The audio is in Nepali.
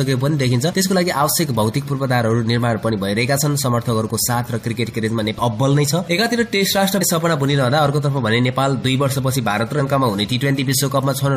पनि देखिन्छ त्यसको लागि आवश्यक भौतिक पूर्वाधारहरू निर्माण पनि भइरहेका छन् समर्थकहरूको साथ र क्रिकेट क्रेजमा नेपाल अब्बल नै छ एकातिर टेस्ट राष्ट्र सपना बनिरहँदा अर्कोतर्फ भने नेपाल दुई वर्षपछि भारत श्रीलङ्कामा हुने टी ट्वेन्टी विश्वकपमा छनौट